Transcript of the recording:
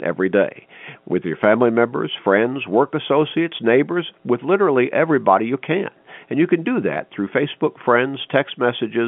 every day, with your family members, friends, work associates, neighbors, with literally everybody you can. And you can do that through Facebook friends, text messages,